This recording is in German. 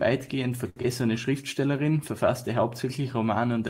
weitgehend vergessene Schriftstellerin verfasste hauptsächlich Romane und